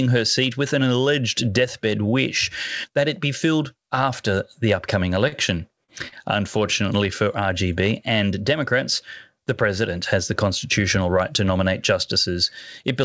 her seat with an alleged deathbed wish that it be filled after the upcoming election. Unfortunately for RGB and Democrats, the president has the constitutional right to nominate justices. It